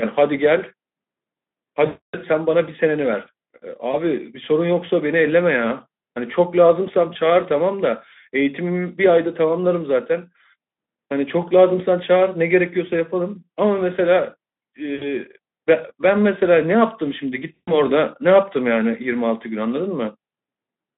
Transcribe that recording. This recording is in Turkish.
hadi gel Hadi sen bana bir seneni ver. E, Abi bir sorun yoksa beni elleme ya. Hani çok lazımsam çağır tamam da eğitimimi bir ayda tamamlarım zaten. Hani çok lazımsan çağır ne gerekiyorsa yapalım. Ama mesela e, be- ben mesela ne yaptım şimdi gittim orada ne yaptım yani 26 gün anladın mı?